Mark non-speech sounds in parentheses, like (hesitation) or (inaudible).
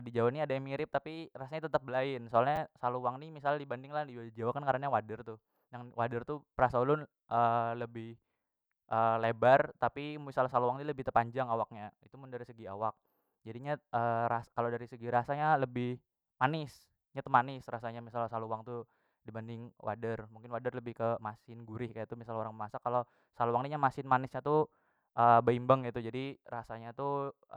di jawa ni ada yang mirip tapi rasanya tetap belain soalnya saluang ni misalnya dibanding lah di jawa kan ngarannya wader tu nang wader tu perasa ulun (hesitation) lebih (hesitation) lebar tapi misal saluang ni lebih tepanjang awaknya itu mun dari segi awak, jadinya (hesitation) ras kalo dari segi rasa nya lebih manis nya temanis rasanya misal saluang tu dibanding wader mungkin wader lebih ke masin gurih ketu misal urang bemasak kalo saluang ni inya masin manis nya tu (hesitation) beimbang ketu jadi rasanya tu